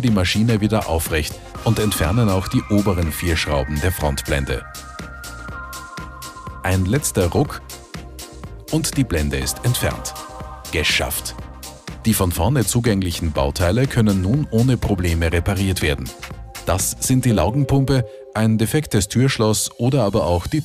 die Maschine wieder aufrecht und entfernen auch die oberen vier Schrauben der Frontblende. Ein letzter Ruck und die Blende ist entfernt. Geschafft! Die von vorne zugänglichen Bauteile können nun ohne Probleme repariert werden. Das sind die Laugenpumpe, ein defektes Türschloss oder aber auch die